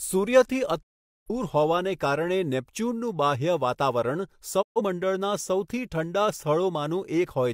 સૂર્યથી દૂર હોવાને કારણે નેપચ્યુનનું બાહ્ય વાતાવરણ સૌર મંડળના સૌથી ઠંડા સ્થળોમાંનું એક હોય